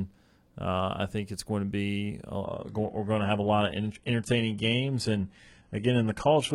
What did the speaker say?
uh, I think it's going to be uh, go- we're going to have a lot of entertaining games. And again, in the college